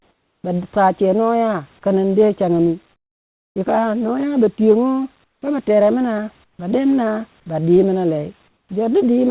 ba sa chiyei noh ya kin in de changa mi yaka noh ya ba tuyongo ba ba teremna ba demna ba dimina lei. Jor du dimina